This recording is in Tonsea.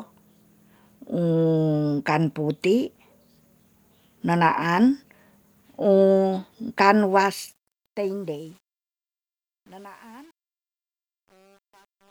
kan puti, nena an kan was teindei. nena an um pakuan